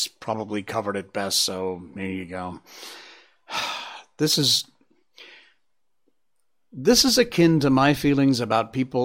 probably covered it best, so here you go. This is this is akin to my feelings about people